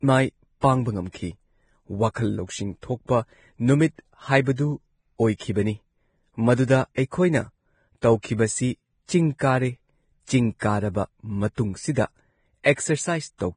ꯃꯥꯏ ꯄꯥꯡꯕ ꯉꯝꯈꯤ ꯋꯥꯈꯜ ꯂꯧꯁꯤꯡ ꯊꯣꯛꯄ ꯅꯨꯃꯤꯠ ꯍꯥꯏꯕꯗꯨ ꯑꯣꯏꯈꯤꯕꯅꯤ ꯃꯗꯨꯗ ꯑꯩꯈꯣꯏꯅ ꯇꯧꯈꯤꯕꯁꯤ ꯆꯤꯡ ꯀꯥꯔꯦ ꯆꯤꯡ ꯀꯥꯔꯕ ꯃꯇꯨꯡꯁꯤꯗ ꯑꯦꯛꯁꯔꯁꯥꯏꯁ